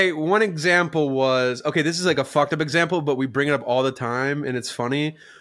one example was okay. This is like a fucked up example, but we bring it up all the time, and it's funny.